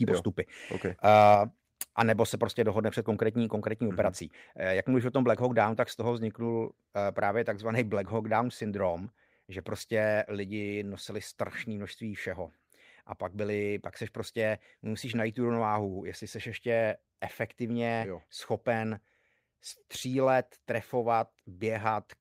postupy. Okay. Uh, a nebo se prostě dohodne před konkrétní, konkrétní mm-hmm. operací. Eh, jak mluvíš o tom Black Hawk Down, tak z toho vzniknul eh, právě takzvaný Black Hawk Down syndrom, že prostě lidi nosili strašné množství všeho. A pak byli, pak seš prostě, musíš najít tu rovnováhu, jestli seš ještě efektivně jo. schopen střílet, trefovat, běhat,